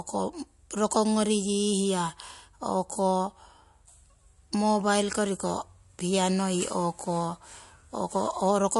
o'ko rokongori yii hiya o'ko mobile koriko hiya noi o'ko rokong